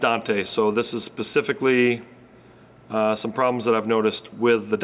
Dante. So this is specifically uh, some problems that I've noticed with the